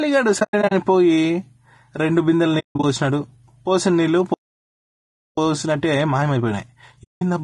ఇగాడు సరేనని పోయి రెండు బిందెలు నీళ్లు పోసినాడు పోసిన నీళ్ళు పోసినట్టే మాయమైపోయినాయి ఇదేందబ్బా